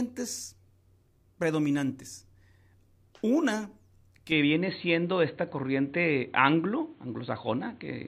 corrientes predominantes. Una que viene siendo esta corriente anglo, anglosajona, que,